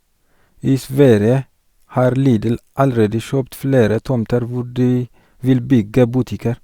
I Sverige har Lidl allerede kjøpt flere tomter hvor de vil bygge butikker.